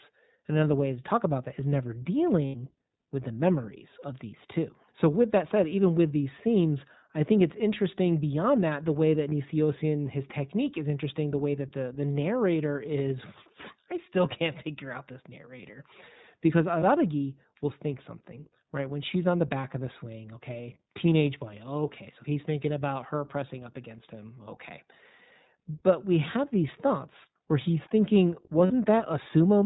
And another way to talk about that is never dealing with the memories of these two. So, with that said, even with these themes, I think it's interesting beyond that the way that NisiOisiN, his technique is interesting, the way that the, the narrator is. I still can't figure out this narrator because Araragi will think something, right? When she's on the back of the swing, okay, teenage boy, okay, so he's thinking about her pressing up against him, okay. But we have these thoughts where he's thinking, wasn't that a sumo